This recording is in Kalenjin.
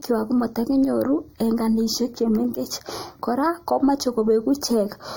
komatakinyoru en kandishek che mengech. Kora komoche kobegu ichek,